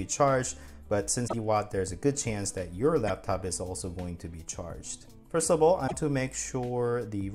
charged. But since watt, there's a good chance that your laptop is also going to be charged. First of all, I to make sure the